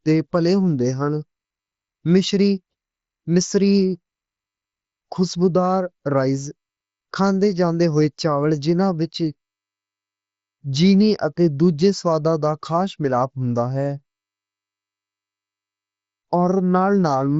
فلافل ہے۔ مصری چاول کھادے جاندے ہوئے، ملوخیا جیویں ڈشاں اتے ہور ذائقے دا خاص مل ہوندا اے۔ اتے نال نال